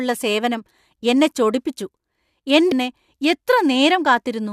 സേവനം എന്നെ ചൊടിപ്പിച്ചു. എന്‍റെ തന്നെ എത്ര നേരം കാത്തിരുന്നു!